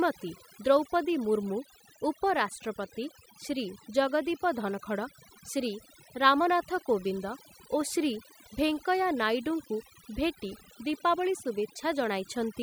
ଶ୍ରୀମତୀ ଦ୍ରୌପଦୀ ମୁର୍ମୁ, ଉପରାଷ୍ଟ୍ରପତି ଶ୍ରୀ ଜଗଦୀପ ଧନଖଡ, ଶ୍ରୀ ରାମନାଥ କୋବିନ୍ଦ ଓ ଶ୍ରୀ ଭେଙ୍କୟା ନାଇଡୁଙ୍କୁ ଭେଟି ଦୀପାବଳି ଶୁଭେଚ୍ଛା ଜଣାଇଛନ୍ତି ।